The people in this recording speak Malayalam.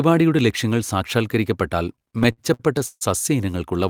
പരിപാടിയുടെ ലക്ഷ്യങ്ങൾ സാക്ഷാൽകരിക്കപ്പെട്ടാൽ മെച്ചപ്പെട്ട സസ്യ ഇനങ്ങൾക്കുള്ള